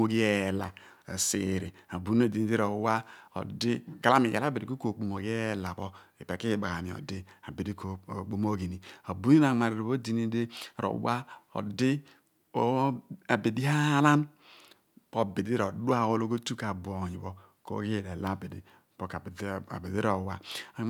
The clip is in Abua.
eela abuniim odi di rowa odi ghalamo ken ookpomoghi eela pho, ipe ken kiibaghami abidi. abuniin anmariir ephogh odin di r'owa ghan odi puruku abidi ạạlan po abidi r'odua ologhitu k'abuo oony pho k'oghi orugh ela abidi l. ipe ku edi bidi ro wa ghan abaniin